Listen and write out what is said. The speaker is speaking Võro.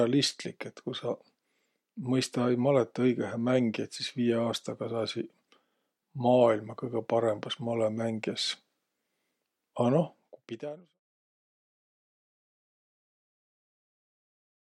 realistlik. Et ku sa mõista-ai malõt õigõhe mängiq, et sis viie aastaga saasiq maailma kõgõ parõmbas malõmängjäs. A noh, ku pidänüq saama, et muido tapõtas ärq vai nii, no vet sis pidänüq